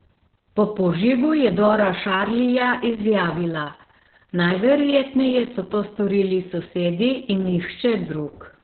Po požigu je Dora Šarlija izjavila: "Najverjetneje so to storili sosedi in nihče drug.